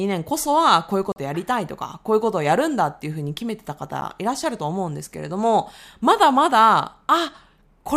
年こそはこういうことやりたいとか、こういうことをやるんだっていうふうに決めてた方いらっしゃると思うんですけれども、まだまだ、あ、こ